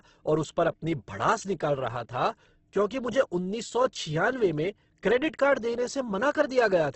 और उस पर अपनी भड़ास निकाल रहा था क्योंकि मुझे उन्नीस सौ छियानवे में क्रेडिट कार्ड देने से मना कर दिया गया